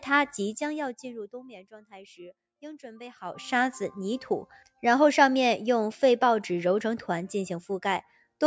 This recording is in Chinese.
它即将要进入冬眠状态时，应准备好沙子、泥土，然后上面用废报纸揉成团进行覆盖。冬